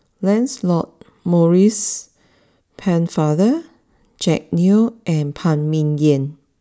Lancelot Maurice Pennefather Jack Neo and Phan Ming Yen